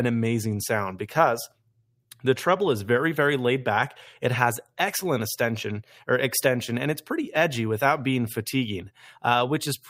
amazing sound because the treble is very, very laid back. It has excellent extension or extension, and it's pretty edgy without being fatiguing, uh, which is